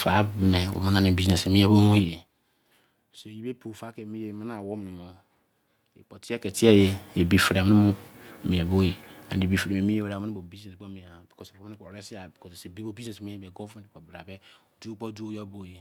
fagha do ye pon fa fu-mi. Keme- kpo rest-